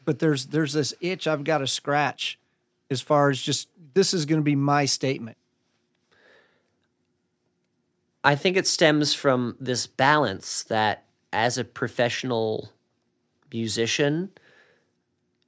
but there's there's this itch I've got to scratch as far as just this is going to be my statement. I think it stems from this balance that as a professional musician,